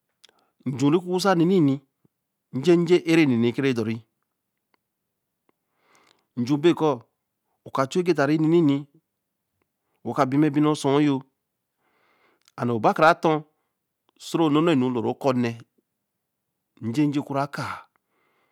n̄n̄i, njeje ē-re n̄n̄i re ke re dor re nju be kūo, O ka Chu e getta re n̄ni n̄i o ka bima ebina Ōsuo yor and neē ru ba kara ton, so ru n̄no nu lor ru o ku nn̄e, jeje o ku ra kāa,